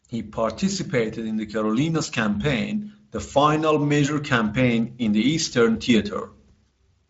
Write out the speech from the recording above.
He participated in the Carolinas Campaign, the final major campaign in the Eastern Theater.